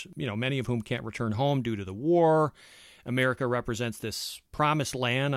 You know, many of whom can't return home due to the war. America represents this promised land